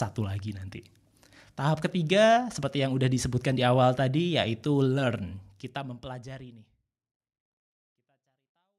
satu lagi nanti. Tahap ketiga seperti yang udah disebutkan di awal tadi yaitu learn. Kita mempelajari nih kita cari tahu